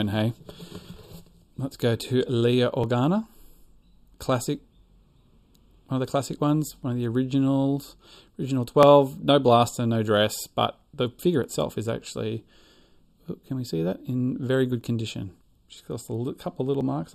hey? Let's go to Leia Organa. Classic. One of the classic ones, one of the originals. Original 12, no blaster, no dress, but the figure itself is actually, oh, can we see that? In very good condition. She's got a couple little marks.